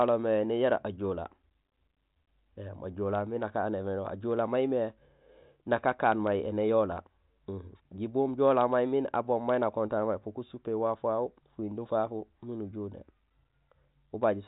fuŋanlomé éné yara ajoola éém ajoola mé nak hané mémé. Ajoola mé nak akaan may indé yola. Jiboom jola may miin aboom may nakontaan may fok usupin waaf wawu, fuyundum fafu min uju né ubaaj